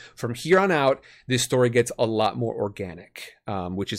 From here on out, this story gets a lot more organic, um, which is